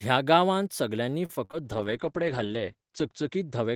ह्या गांवांत सगल्यांनी फकत धवे कपडे घाल्ले, चकचकीतधवे